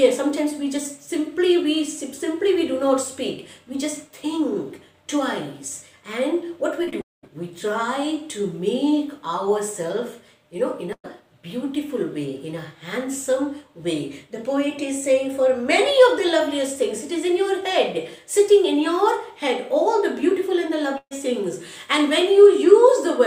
sometimes we just simply we simply we do not speak we just think twice and what we do we try to make ourselves you know in a beautiful way, in a handsome way. The poet is saying for many of the loveliest things, it is in your head, sitting in your head, all the beautiful and the loveliest things. And when you use the